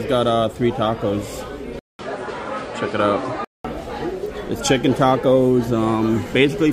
got uh, three tacos. Check it out. It's chicken tacos. Um, basically,